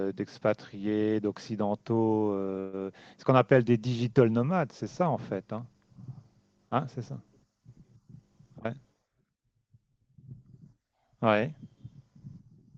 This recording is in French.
d'expatriés, d'occidentaux, euh, ce qu'on appelle des digital nomades, c'est ça en fait, hein? Hein, c'est ça. Ouais, ouais,